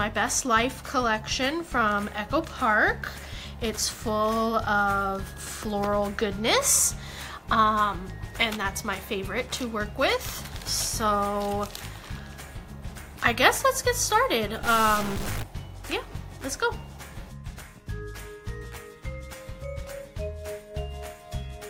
my Best Life collection from Echo Park. It's full of floral goodness. Um, and that's my favorite to work with. So I guess let's get started. Um, yeah, let's go.